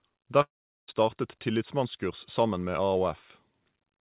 Derfor startet tillitsmannskurs sammen med AOF.